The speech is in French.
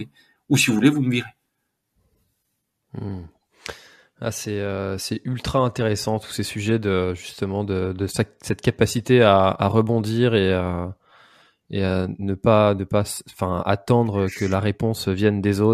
vais. Ou si vous voulez, vous me virez. Mmh. Ah, euh, c'est ultra intéressant tous ces sujets de justement de, cette capacité à, rebondir euh, et à, ne pas ne pas enfin attendre que la réponse vienne des